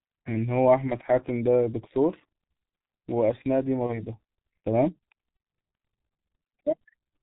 ان هو احمد حاتم ده دكتور واسماء دي مريضة تمام